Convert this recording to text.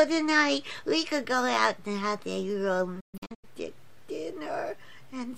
tonight, we could go out and have a romantic dinner and